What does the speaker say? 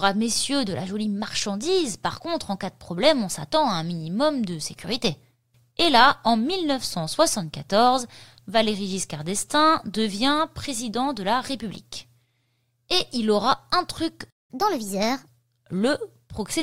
à messieurs de la jolie marchandise, par contre, en cas de problème, on s'attend à un minimum de sécurité. Et là, en 1974, Valéry Giscard d'Estaing devient président de la République. Et il aura un truc dans le viseur, le